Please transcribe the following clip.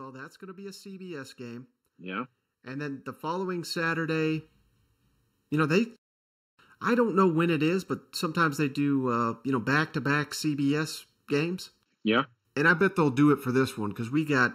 That's going to be a CBS game. Yeah. And then the following Saturday, you know, they, I don't know when it is, but sometimes they do, uh, you know, back to back CBS games. Yeah. And I bet they'll do it for this one because we got